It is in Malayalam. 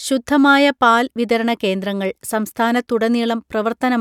ശുദ്ധമായ പാൽ വിതരണ കേന്ദ്രങ്ങൾ സംസ്ഥാനത്തുടനീളം പ്രവർത്തനമാരംഭിച്ചു